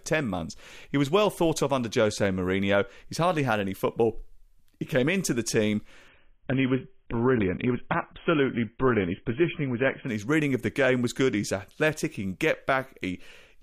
10 months. He was well thought of under Jose Mourinho, he's hardly had any football. He came into the team and he was brilliant. He was absolutely brilliant. His positioning was excellent. His reading of the game was good. He's athletic. He can get back. He,